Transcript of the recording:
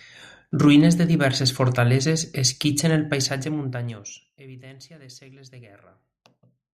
Ruïnes de diverses fortaleses esquitxen el paisatge muntanyós, evidència de segles de guerra.